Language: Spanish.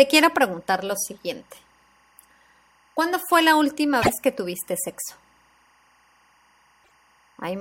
quiero preguntar lo siguiente. ¿Cuándo fue la última vez que tuviste sexo? Ahí me